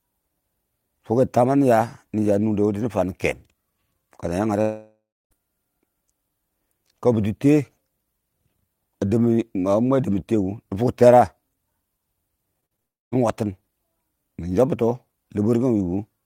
fʊkkɔ tama niyam nungdɛ dini fani kɛmɔ kana yang, ngarɛ kə bʊddi tiyɛ dɛb mɪ nɪ mwɛ a dɛb mini tiyɛ kʊ nɪ fʊkkɛ tɛea wattin nɪ yabbits lebwəri kə wɪɪn kʊ